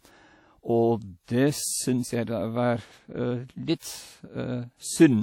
Og det syns jeg da var litt synd.